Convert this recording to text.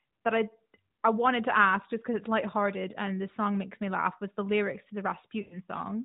that I I wanted to ask just because it's lighthearted and the song makes me laugh was the lyrics to the Rasputin song.